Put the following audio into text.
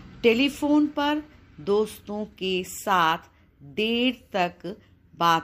telephone पर दोस्तों के साथ देर तक